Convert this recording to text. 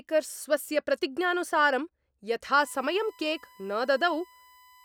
baker स्वस्य प्रतिज्ञानुसारं यथासमयं केक् न ददौ